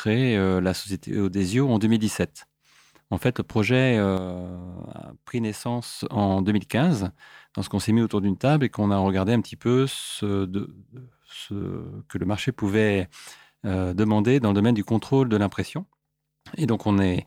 créé euh, la société Odesio en 2017. En fait, le projet a pris naissance en 2015 lorsqu'on s'est mis autour d'une table et qu'on a regardé un petit peu ce, que le marché pouvait demander dans le domaine du contrôle de l'impression. Et donc, on est,